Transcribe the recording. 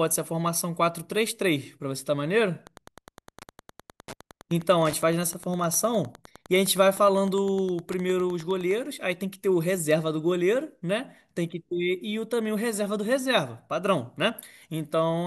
pode ser a formação quatro três três. para você tá maneiro? Então, a gente faz nessa formação e a gente vai falando primeiro os goleiros, aí tem que ter o reserva do goleiro, né? Tem que ter e o também o reserva do reserva, padrão, né? Então,